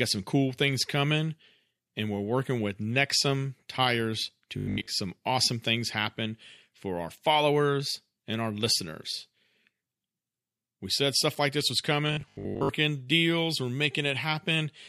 got some cool things coming, and we're working with Nexen Tires to make some awesome things happen for our followers and our listeners. We said stuff like this was coming. We're working deals, we're making it happen,